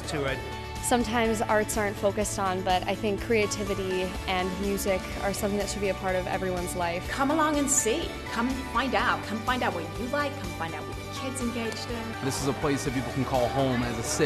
to it. Sometimes arts aren't focused on, but I think creativity and music are something that should be a part of everyone's life. Come along and see. Come find out. Come find out what you like. Come find out what kids engaged in. This is a place that people can call home as a city,